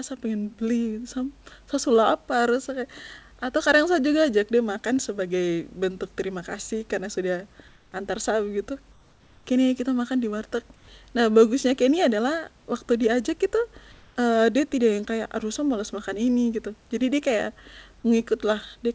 sa pengen beli sa su lapar atau kadang sa juga ajak de makan sebagai bentuk terima kasih karna sudah antar sa begitu keni ayo kita makan di warteg nah bagusnya keni adalah waktu di ajak itu de tidak yang kaya aduh sa malas makan ini gitu jadi de kaya ngikutlah de